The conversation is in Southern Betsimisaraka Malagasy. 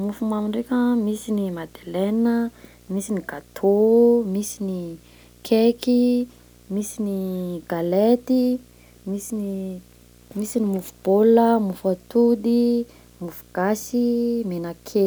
mofomamy ndraika, misy ny madeleine a, misy ny gateau, misy ny cake, misy ny galety, misy ny misy ny mofo baolina, misy ny mofo atody, mofogasy, menakely.